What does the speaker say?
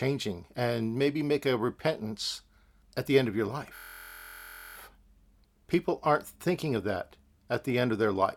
changing and maybe make a repentance at the end of your life. People aren't thinking of that at the end of their life.